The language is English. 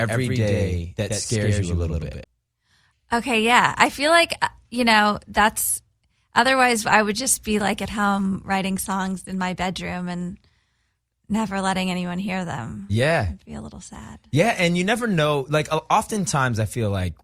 every day that scares you a little bit. Okay, yeah. I feel like, uh, you know, that's otherwise I would just be like at home writing songs in my bedroom and never letting anyone hear them. Yeah. It'd be a little sad. Yeah. And you never know. Like, oftentimes I feel like